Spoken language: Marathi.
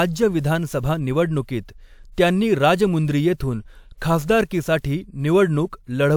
राज्य विधानसभा निवडणुकीत त्यांनी राजमुंद्री येथून खासदारकीसाठी निवडणूक लढवली